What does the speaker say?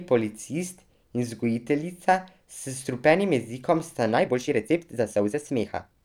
policist in vzgojiteljica s strupenim jezikom sta najboljši recept za solze smeha.